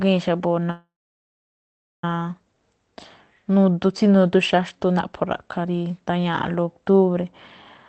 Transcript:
xa̱bo̱ tsí nudu xaxtu naꞌpho̱ ra̱ꞌkha̱, rí ndañáa̱ꞌlóꞌ oktúbre̱,